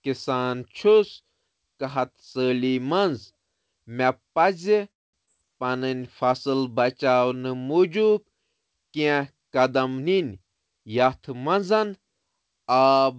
چُھس خۄشکی دوران اکھ کٔمیٖن دار۔ مےٚ پَزِ پننِس فصلٕچ حِفاظت کرٕنۍ، آب